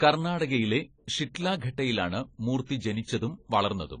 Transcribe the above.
കർണാടകയിലെ ഷിഡ്ലഘട്ടയിലാണ് മൂർത്തി ജനിച്ചതും വളർന്നതും.